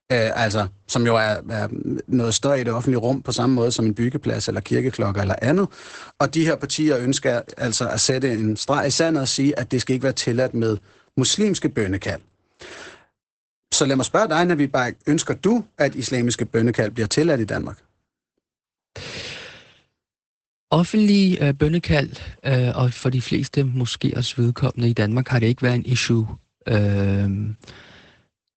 øh, altså, som jo er, er noget støj i det offentlige rum på samme måde som en byggeplads eller kirkeklokker eller andet. Og de her partier ønsker altså at sætte en streg i sandet og sige, at det skal ikke være tilladt med muslimske bønnekald. Så lad mig spørge dig, Navid bare ønsker du, at islamiske bønnekald bliver tilladt i Danmark? offentlige øh, bønnekald, øh, og for de fleste måske også vedkommende i Danmark, har det ikke været en issue. Øh,